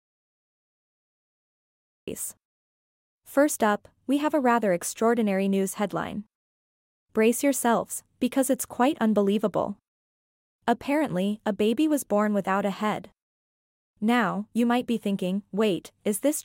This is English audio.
stories. First up, we have a rather extraordinary news headline. Brace yourselves, because it's quite unbelievable. Apparently, a baby was born without a head. Now, you might be thinking, wait, is this